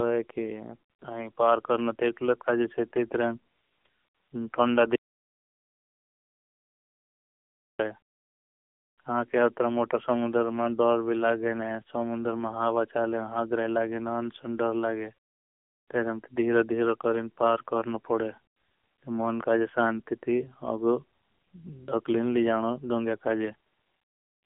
है कि नहीं पार करना तो एकलूत। काज़े से थी तरहं फ़ड़े कि इतना मोटों समंदर मे डर लागे से समुन्द्र मे हवा चाले। से डर लागे पर इन ने धीरे धीरे पार कारण पड़े मन का जो शांति। थी अकले जान नौ।